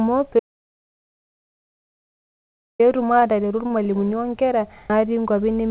kumok, peetum ataretu irmalimuni onkera naati nkwapi